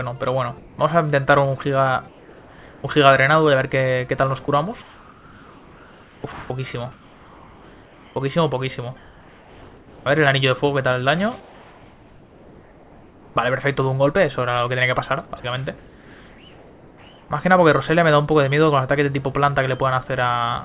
bueno. Pero bueno, vamos a intentar un giga... Un giga drenado y a ver qué, qué tal nos curamos. Uf, poquísimo. Poquísimo, poquísimo. A ver el anillo de fuego, qué tal el daño. Vale, perfecto, de un golpe. Eso era lo que tenía que pasar, básicamente. Más que nada porque Roselia me da un poco de miedo con los ataques de tipo planta que le puedan hacer